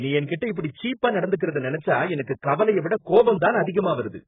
நீ என்கிட்ட இப்படி சீப்பா நடந்துக்கறத நினைச்சா எனக்குக் கவலைய விட கோபம் தான் அதிகமா வருது.